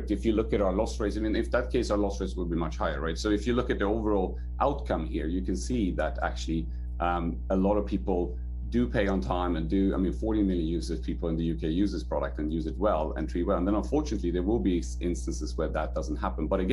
if you look at our loss rates. I mean, if that case, our loss rates would be much higher, right? So if you look at the overall outcome here, you can see that actually um, a lot of people do pay on time and do, I mean, 40 million users, people in the UK use this product and use it well and treat well. And then unfortunately, there will be instances where that doesn't happen. But